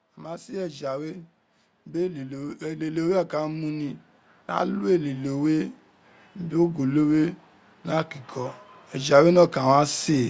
wo ma se eja we biri elilo we, elilo we, elilo we were ka mu ni da kọ elilo we, lo golo we ni akiko eja we nọkan a wa se